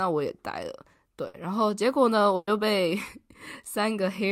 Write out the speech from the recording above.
那我也待了。对，然后结果呢？我就被 三个黑